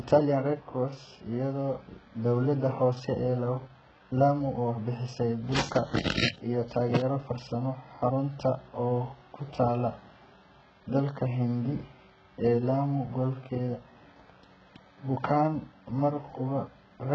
Italian Red Cross, iyo dowladda hoose ee Lamu oo bixisay dhulka iyo taageero farsamo. Xaruntan oo ku taalla deegaanka Hindi ee Lamu Galbeed, waxay leedahay awood ay ku qaabili karto boqol bukaan mar qura,